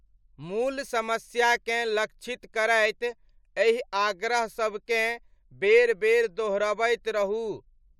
मूल समस्याकेँ लक्षित करैत एहि आग्रह सबकेँ बेर बेर दोहरबैत रहू।